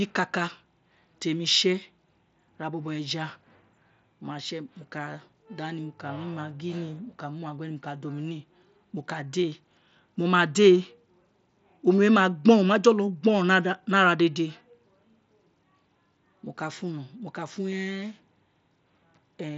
kaka te mi se, ira bobo eja mo wa se gba da ni, mo ka de e mo ma dee, omi we ma gboron o ma jolo gboron ni ara dede, mo ka funo mo ka fun